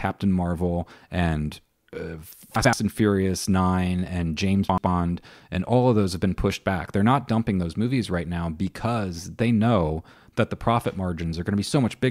captain marvel and uh, Fast and Furious 9 and James Bond and all of those have been pushed back. They're not dumping those movies right now because they know that the profit margins are going to be so much